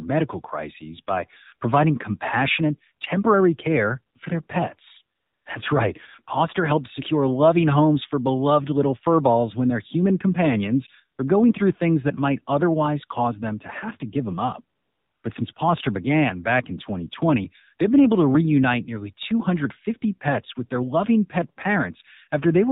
medical crises by providing compassionate, temporary care for their pets. That's right, Poster helps secure loving homes for beloved little furballs when their human companions are going through things that might otherwise cause them to have to give them up. But since Poster began back in 2020, they've been able to reunite nearly 250 pets with their loving pet parents after they were